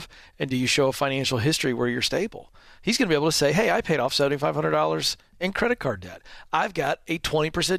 and do you show a financial history where you're stable. He's going to be able to say, "Hey, I paid off seventy five hundred dollars in credit card debt. I've got a twenty percent